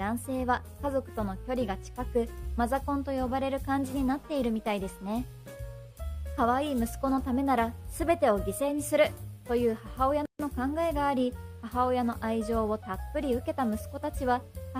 男性は家族との距離が近く、マザコンと呼ばれる感じになっているみたいですね。可愛い息子のためなら全てを犠牲にするという母親の考えがあり、母親の愛情をたっぷり受けた息子たちは